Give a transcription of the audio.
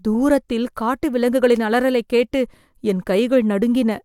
தூரத்தில் காட்டு விலங்குகளின் அலறலைக் கேட்டு என் கைகள் நடுங்கின.